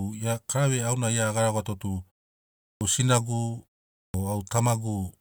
ia karavei gia a garagoato tu au sinagu au tamagu